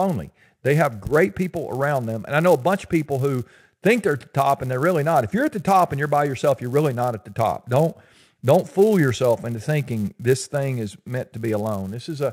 lonely. They have great people around them. And I know a bunch of people who think they're at the top and they're really not. If you're at the top and you're by yourself, you're really not at the top. Don't don't fool yourself into thinking this thing is meant to be alone. This is a